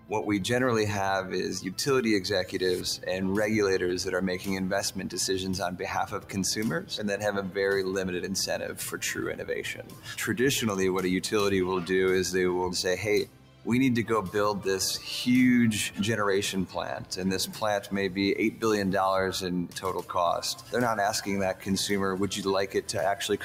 What we generally have is utility executives and regulators that are making investment decisions on behalf of consumers and that have a very limited incentive for true innovation. Traditionally, what a utility will do is they will say, hey, we need to go build this huge generation plant, and this plant may be $8 billion in total cost. They're not asking that consumer, would you like it to actually